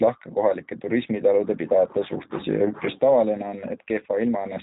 lahke kohalike turismitalude pidajate suhtes ja üpris tavaline on, et kehva ilmaennustuse